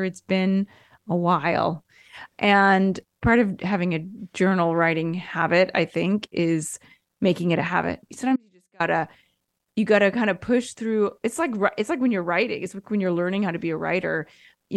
it's been a while. And part of having a journal writing habit, I think, is making it a habit. Sometimes gotta you gotta kind of push through. It's like it's like when you're writing. It's like when you're learning how to be a writer. You